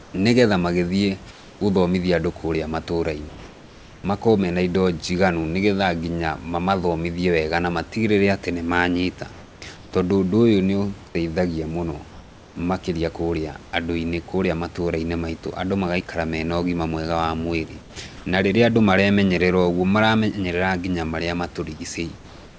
nĩgetha magĩthiĩ gũthomithia andũ kũrĩa matũrainĩ, makorwo mena indo njiganu nĩgetha nginya mamathomithie wega namatigĩrĩre atĩ nĩmanyita, tondũ ũndũ ũyũ nĩũteithagia mũno makĩrĩa kũrĩa andũ inĩ, kũrĩa matũrainĩ maitũ, andũ magaikara mena ũgima mwega wa mwĩrĩ, na rĩrĩa andũ maremenyerera ũguo, maramenyerera nginya marĩa matũrigicĩirie,